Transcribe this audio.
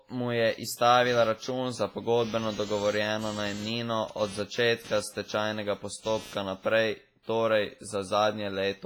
mu je izstavila račun za pogodbeno dogovorjeno najemnino od začetka stečajnega postopka naprej, torej za zadnje leto